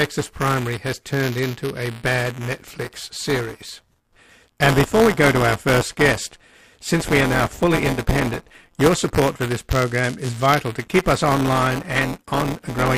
Texas Primary Has Turned into a Bad Netflix Series. And before we go to our first guest, since we are now fully independent, your support for this program is vital to keep us online and on a growing